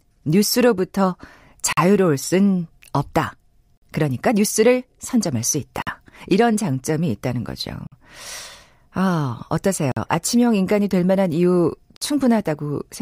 뉴스로부터 자유로울 순 없다. 그러니까 뉴스를 선점할 수 있다. 이런 장점이 있다는 거죠. 아, 어떠세요? 아침형 인간이 될 만한 이유 충분하다고